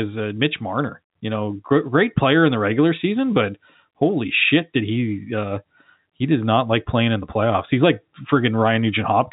is uh, Mitch Marner. You know, gr- great player in the regular season, but holy shit, did he? Uh, he does not like playing in the playoffs. He's like friggin' Ryan Nugent Hopkins.